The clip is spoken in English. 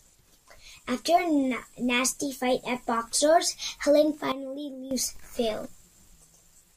After a nasty fight at Boxers, Helen finally leaves Phil.